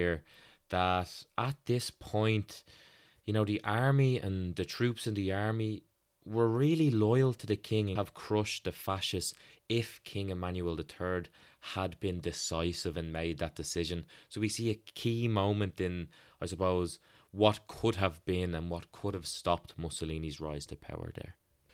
here that at this point, you know, the army and the troops in the army were really loyal to the king and have crushed the fascists if King Emmanuel III had been decisive and made that decision. So we see a key moment in, I suppose, what could have been and what could have stopped Mussolini's rise to power there.